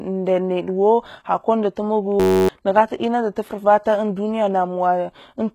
nda nedewo hadkonnu tamogiwo nughaka inunde tufarvata unduniye namowa